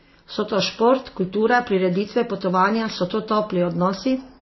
So to šport, kultura, prireditve, potovanja, so to topli odnosi?